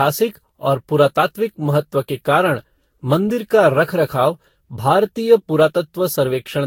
ऐतिहासिक और पुरातात्विक महत्व के कारण, मंदिर का रखरखाव भारतीय पुरातत्व सर्वेक्षण